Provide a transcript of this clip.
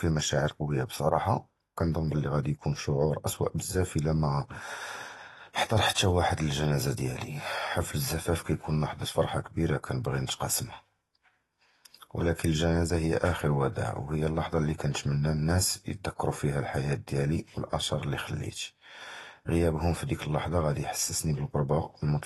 מְשַאעֵר קְוִיִּין בְּסַרַחָה, וְכנְצַנּ בְּלִי גַּאנְדִי יְקוּן שׁוּעּוּר אַסְווּא בְּזַבַּא אִילַאמָא, חַדַּר חַתָּא וַחְד אֻלְגְּ'נַאזָה דִיָּאלִי, חַפְל הַזּוּוַאג כִּתְקוּן לַחְדָה פְרְחָה קְבִירָה כּנְבְּגִי נְתַקַאסְמְהָּא, וְלָקִין הַאֻלְגְּ'נַאזָה הִי אַאַחְּר וְדָاع וְהִי הַלַּחְדָה לִי כּנְתַמַּנָּא הַנָּאס יִתְזַכְּרוּ פִיהَا הַחַיַּאת דִיָּאלִי וְהַאַתְּר לִי חַלִּית, עִזְבָאן דִיָּאלְהוּם פִי דִּיּك הַלַּחְדָה כִּיַּחְסִסְנִי בְּלַעְרָבָּה